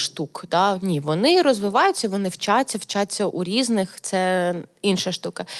штук. Да. Ні, вони розвиваються, вони вчаться, вчаться у різних, це інша штука.